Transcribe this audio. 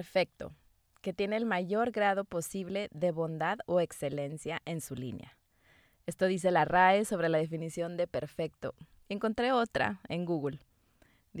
Perfecto. Que tiene el mayor grado posible de bondad o excelencia en su línea. Esto dice la RAE sobre la definición de perfecto. Encontré otra en Google.